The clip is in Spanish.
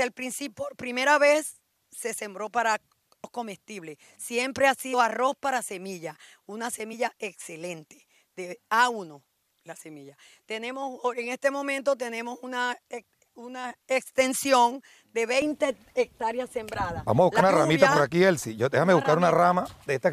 el principio, primera vez se sembró para comestible. Siempre ha sido arroz para semilla, una semilla excelente, de A1 la semilla. Tenemos, en este momento tenemos una eh, una extensión de 20 hectáreas sembradas. Vamos a buscar una ramita por aquí, Elsie. Yo, déjame buscar una rama de esta que